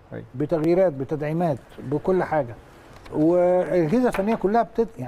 بتغييرات بتدعيمات بكل حاجه والاجهزه الفنيه كلها بتط... يعني